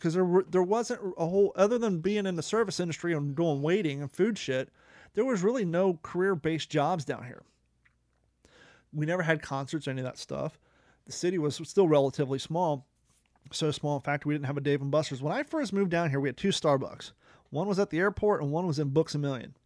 because there there wasn't a whole other than being in the service industry and doing waiting and food shit. There was really no career based jobs down here. We never had concerts, any of that stuff. The city was still relatively small, so small in fact we didn't have a Dave and Buster's. When I first moved down here, we had two Starbucks. One was at the airport and one was in Books a Million.